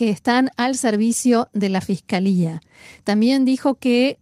que están al servicio de la Fiscalía. También dijo que